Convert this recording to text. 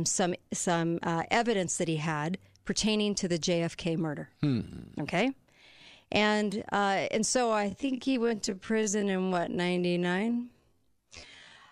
some some uh, evidence that he had pertaining to the JFK murder. Hmm. Okay, and uh, and so I think he went to prison in what ninety nine,